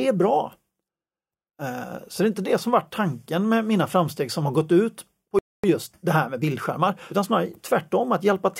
är bra. Eh, så det är inte det som varit tanken med mina framsteg som har gått ut på just det här med bildskärmar, utan snarare tvärtom att hjälpa